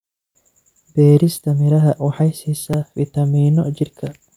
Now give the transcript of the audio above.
Beerista miraha waxay siisaa fiitamiino jirka.